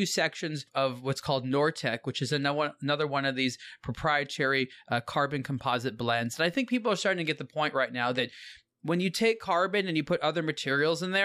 sections of what's called NORTEQ, which is another one of these proprietary uh, carbon composite blends. And I think people are starting to get the point right now that when you take carbon and you put other materials in there,